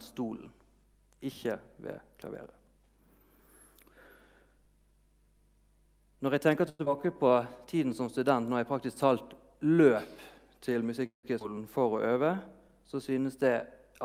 stolen, ikke ved klaveret. Når jeg tenker tilbake på tiden som student, når jeg praktisk talt løp til Musikkhøgskolen for å øve, så synes det